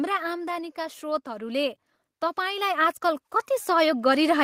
आम्दानीका स्रोतहरूले तपाईँलाई आजकल कति सहयोग गरिरहेका